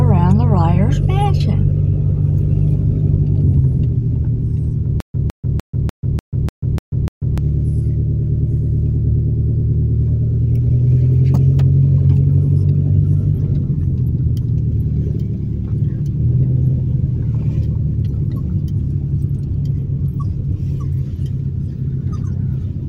around the Ryers Mountain.